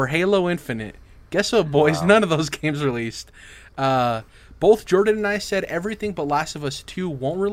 or Halo Infinite? Guess what, boys? Wow. None of those games released. Uh, both Jordan and I said everything but Last of Us 2 won't